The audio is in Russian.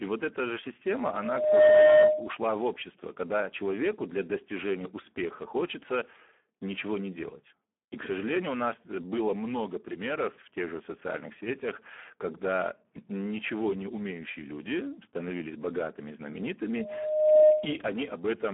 И вот эта же система, она, к сожалению, ушла в общество, когда человеку для достижения успеха хочется ничего не делать. И, к сожалению, у нас было много примеров в тех же социальных сетях, когда ничего не умеющие люди становились богатыми, знаменитыми, и они об этом